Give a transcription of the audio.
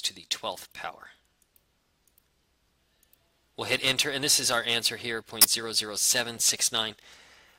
to the 12th power. We'll hit enter, and this is our answer here, 0.00769.